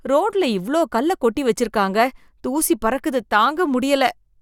ரோட்ல இவ்ளோ கல்ல கொட்டி வெச்சு இருக்காங்க, தூசி பறக்குது, தாங்க முடியல.